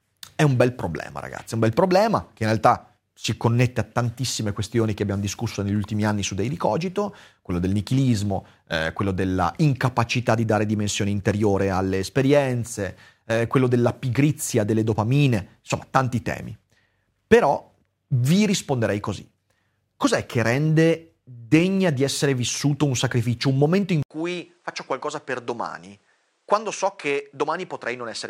È un bel problema, ragazzi, è un bel problema che in realtà si connette a tantissime questioni che abbiamo discusso negli ultimi anni su Daily Cogito, quello del nichilismo, eh, quello della incapacità di dare dimensione interiore alle esperienze, eh, quello della pigrizia delle dopamine, insomma tanti temi. Però vi risponderei così cos'è che rende degna di essere vissuto un sacrificio, un momento in cui faccio qualcosa per domani, quando so che domani potrei non essere